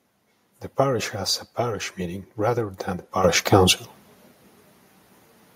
The parish has a parish meeting rather than a parish council.